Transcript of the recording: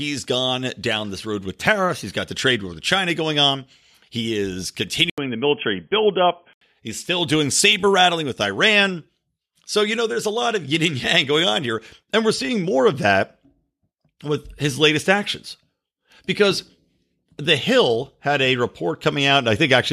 he's gone down this road with tariffs. He's got the trade war with China going on. He is continuing the military buildup. He's still doing saber rattling with Iran. So, you know, there's a lot of yin and yang going on here. And we're seeing more of that with his latest actions. Because the Hill had a report coming out. I think actually